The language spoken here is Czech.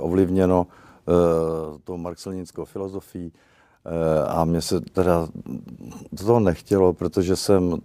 ovlivněno e, tou marxelnickou filozofií e, a mě se teda to nechtělo, protože jsem